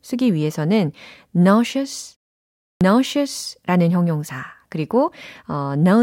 쓰기 위해서는 nauseous, nauseous라는 형용사, 그리고 어,